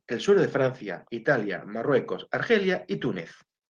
el sur de Francia, Italia, Marruecos, Argelia y Túnez.